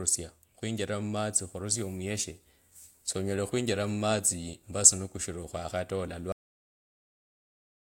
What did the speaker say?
khwinjira mumatsa okhurusya omuyeshe sonyela khwinjira mumatsa mbasu mikashira okhwakha ta olalwarira vulwale